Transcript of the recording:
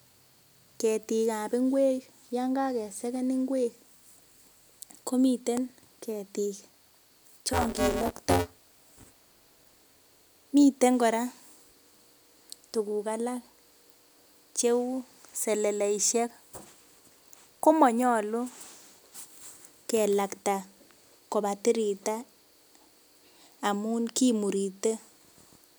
ketik ap ng'wek yon kakesekan ng'wek komiten ketik chonkeloktoi miten kora tukuk alak cheu seleleishek komonyolu kelakta koba tirita amun kimurite